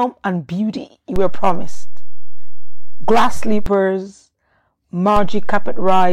and beauty you were promised! Glass slippers, magic carpet